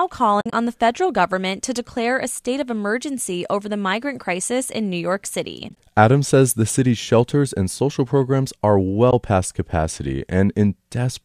calling on the federal government to declare a state of emergency over the migrant crisis in New York City. Adams says the city's shelters and social programs are well past capacity and in desperate